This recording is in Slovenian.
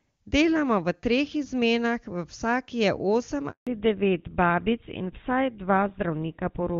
Delamo v treh izmenah, v vsaki je osem ali devet babic in vsaj dva zdravnika